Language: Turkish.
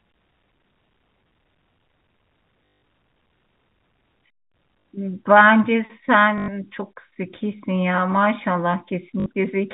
Bence sen çok zekisin ya maşallah kesinlikle